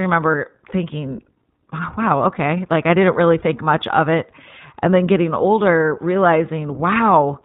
remember thinking, wow, okay. Like I didn't really think much of it. And then getting older, realizing, wow,